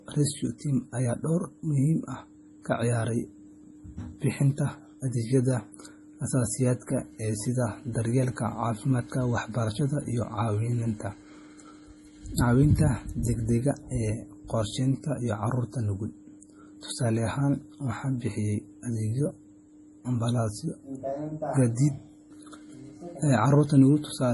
Rescue Team ayaa door muhiim ah ka ciyaartay bixinta adeegyada aasaasiga ah sida daryeelka caafimaadka, waxbarashada, iyo caawinta degdegga ah ee qoysaska iyo carruurta nugul. Tusaale ahaan, waxay bixiyeen adeegyo ambalaasyo,